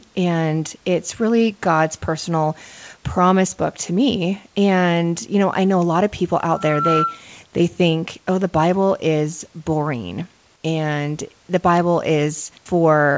And it's really God's personal promise book to me. And, you know, I know a lot of people out there, they, they think, oh, the Bible is boring and the Bible is for